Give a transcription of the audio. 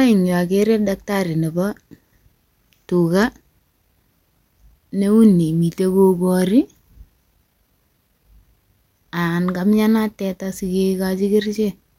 eng yu agere dakitari nebo tuga neuni mite kogori anan kamnyanat teta sikekochi kerichek.